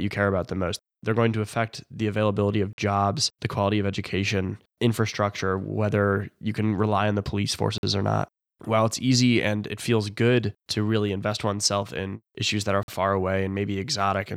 you care about the most. They're going to affect the availability of jobs, the quality of education, infrastructure, whether you can rely on the police forces or not while it's easy and it feels good to really invest oneself in issues that are far away and maybe exotic and